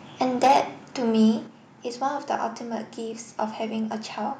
and that to me is one of the ultimate gifts of having a child